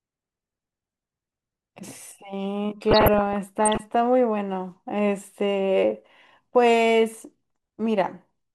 sí, claro, está, está muy bueno. Este, pues, mira,